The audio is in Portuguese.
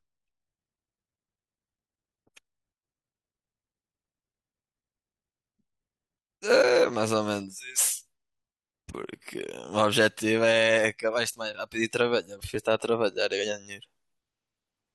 É mais ou menos isso. Porque o objetivo é acabar isto mais rápido e trabalhar. Eu Prefiro estar a trabalhar e ganhar dinheiro.